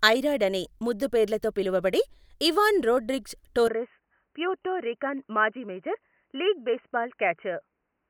'I Rod' అనే ముద్దుపేర్లతో పిలవబడే Ivan Rodriguez Torres, Puerto Rican మాజీ మేజర్ లీగ్ బేస్బాల్ క్యాచర్.